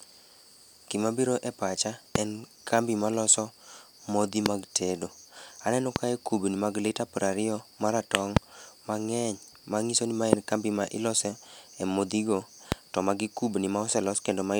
Gima biro e pacha en kambi ma loso modhi mag tedo. Aneno kae kubni mag lita prariyo maratong' mang'eny, ma ng'iso ni ma en kambi ma ilose e modhi go. To magi kubni ma oselos kendo ma